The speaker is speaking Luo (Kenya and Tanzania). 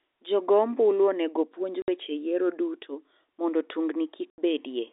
Jogo ombulu onego opuonj weche yiero duto mondo tungni kikbedie.